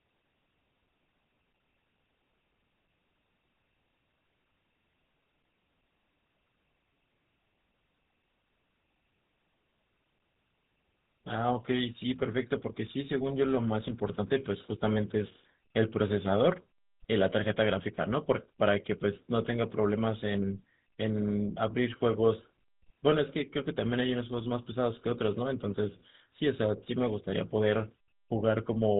Ah, ok, sí, perfecto, porque sí, según yo, lo más importante, pues justamente es el procesador y la tarjeta gráfica, ¿no? Por- para que pues no tenga problemas en, en abrir juegos. Bueno, es que creo que también hay unos juegos más pesados que otros, ¿no? Entonces, sí, o sea, sí me gustaría poder jugar como